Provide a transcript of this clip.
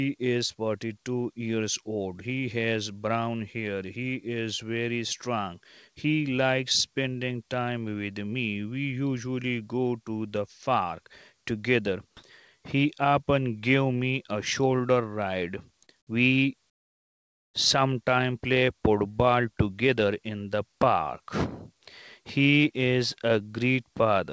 is 42 years old. He has brown hair. He is very strong. He likes spending time with me. We usually go to the park together. He often give me a shoulder ride. We sometimes play football together in the park. He is a great father.